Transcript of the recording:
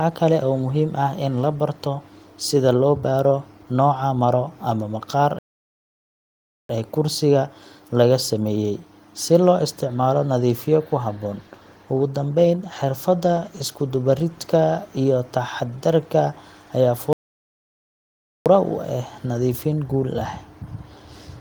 kale oo muhiim ah in la barto sida loo baadho nooca maro ama maqaar ee kursiga laga sameeyay, si loo isticmaalo nadiifiye ku habboon. Ugu dambayn, xirfadda isku dubbaridka iyo taxaddarka ayaa fure u ah nadiifin guul leh,